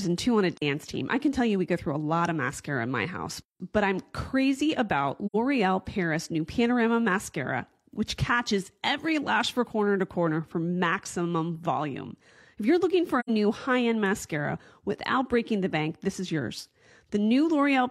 and two on a dance team, I can tell you we go through a lot of mascara in my house, but I'm crazy about L'Oreal Paris new Panorama mascara, which catches every lash from corner to corner for maximum volume. If you're looking for new high-end mascara without breaking the bank, this is yours. The new L'Oreal